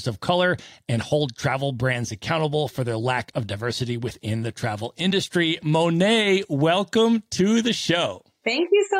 of color and hold travel brands accountable for their lack of diversity within the travel industry. Monet, welcome to the show. Thank you so